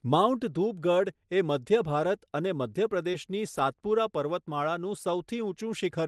mount Dhupgarh એ મધ્ય ભારત અને મધ્ય પ્રદેશની સાતપુરા પર્વતમાળાનું સૌથી ઊંચું શિખર